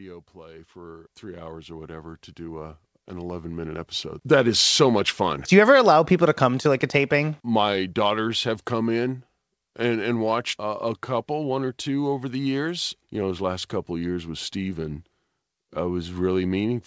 play for three hours or whatever to do a an 11 minute episode. That is so much fun. Do you ever allow people to come to like a taping? My daughters have come in and and watched a, a couple, one or two over the years. You know, his last couple years with Stephen uh, was really meaningful